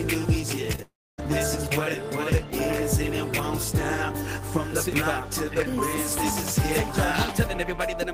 From the block to the bridge, this is hip hop. I'm telling everybody that I'm